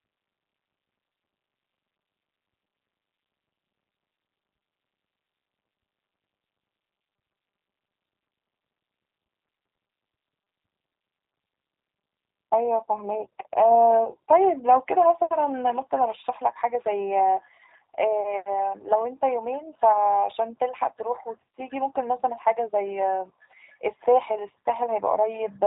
ايوه فهماك آه طيب لو كده مثلا ممكن ارشح لك حاجه زي آه، لو انت يومين فعشان تلحق تروح وتيجي ممكن مثلا حاجة زي آه، الساحل الساحل هيبقى قريب